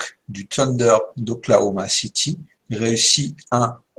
du Thunder d'Oklahoma City réussit un